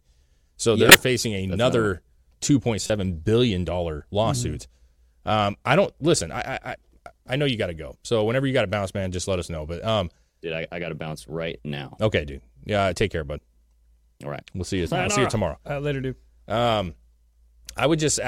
So they're yeah, facing another 2.7 billion dollar mm-hmm. lawsuit. Mm-hmm. Um, I don't listen. I I I know you got to go. So whenever you got to bounce, man, just let us know. But um, dude, I, I got to bounce right now. Okay, dude. Yeah, take care, bud. All right. We'll see you. I'll see you tomorrow. Uh, later, dude. Um, I would just